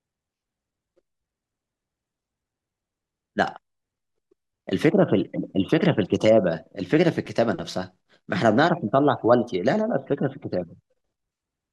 لا الفكرة في ال- الفكرة في الكتابة الفكرة في الكتابة نفسها ما احنا بنعرف نطلع كواليتي لا لا لا الفكرة في الكتابة